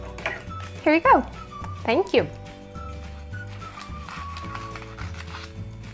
Here you go. Thank you.